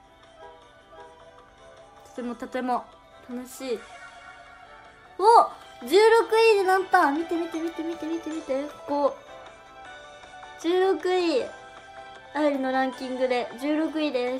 とてもとても楽しいお16位になった見て見て見て見て見て見てここ16位あゆりのランキングで16位で